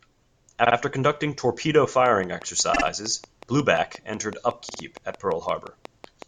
After conducting torpedo firing exercises, "Blueback" entered upkeep at Pearl Harbor.